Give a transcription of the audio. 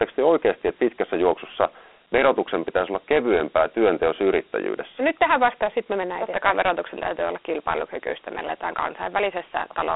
te oikeasti, että pitkässä juoksussa verotuksen pitäisi olla kevyempää työnteossa yrittäjyydessä? No nyt tähän vastaan, sitten me mennään Totta kai verotuksen täytyy olla kilpailukykyistä. Me eletään kansainvälisessä